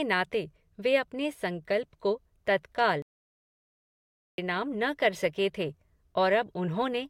नाते, वे अपने संकल्प को, तत्काल, परिनाम न कर सके थे, और अब उन्होँने